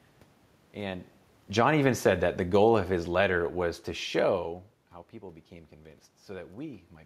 And John even said that the goal of his letter was to show how people became convinced so that we might